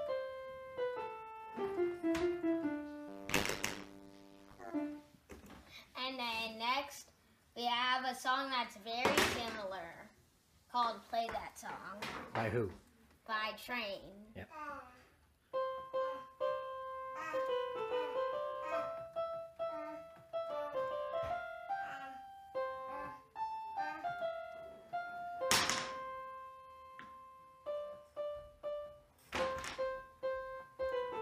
next, we have a song that's very similar called Play That Song. By who? By Train. Yep.